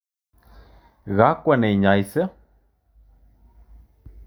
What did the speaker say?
Kakwo neinyose?